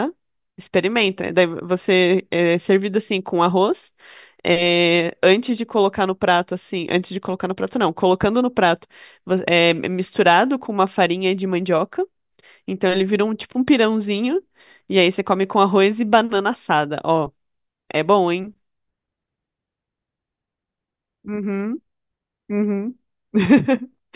experimenta. Daí você é servido assim com arroz. é, antes de colocar no prato, assim, antes de colocar no prato, não, colocando no prato, vo- é misturado com uma farinha de mandioca. Então ele vira um tipo um pirãozinho. E aí você come com arroz e banana assada. Ó, é bom, hein? Uhum, uhum.